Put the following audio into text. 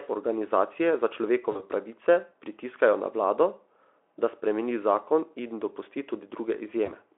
organizacije za človekove pravice pritiskajo na vlado, da spremeni zakon in dopusti tudi druge izjeme.